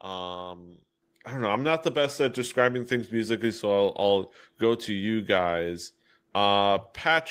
Um, I don't know. I'm not the best at describing things musically, so I'll, I'll go to you guys. Uh, Patrick,